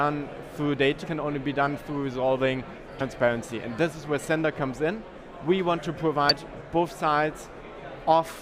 done through data, can only be done through resolving transparency. And this is where sennder comes in. We want to provide both sides of,